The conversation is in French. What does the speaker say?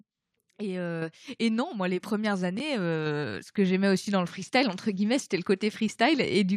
Et, non, moi, les premières années, ce que j'aimais aussi dans le freestyle, entre guillemets, c'était le côté freestyle. Et du